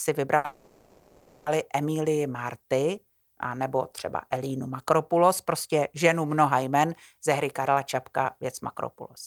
si vybrali Emílii Marty, a nebo třeba Elínu Makropulos, prostě ženu mnoha jmen ze hry Karla Čapka Věc Makropulos.